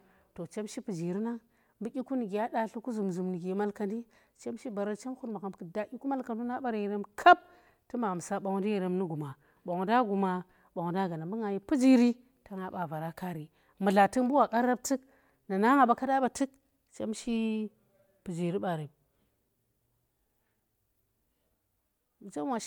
chem shi pujiri nang mbu dyi ku nu gya datli ku zum zum ku nugi malkendi, chem shi barar chem khut magham ku da dyi ku bambam ndu kuna bar yeren kap, tu magham sa bongndi yerem nu guma, bong nda shi pujiri tanga gab vaara, nu kaari, mudla tuk mbu wa qan rap nu naa nga ba, kada ba tuk chem shi pujiri